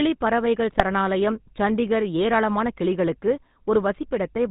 கிளி பறவைகள் சரணாலயம் சண்டிகர் ஏராளமான கிளிகளுக்கு ஒரு வசிப்பிடத்தை